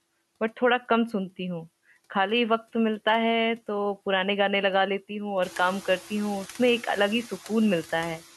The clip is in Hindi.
बट थोड़ा कम सुनती हूँ खाली वक्त मिलता है तो पुराने गाने लगा लेती हूँ और काम करती हूँ उसमें एक अलग ही सुकून मिलता है